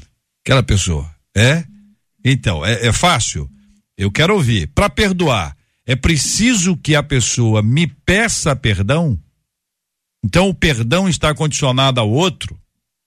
Aquela pessoa, é? Então, é, é fácil? Eu quero ouvir. Para perdoar, é preciso que a pessoa me peça perdão? Então, o perdão está condicionado ao outro?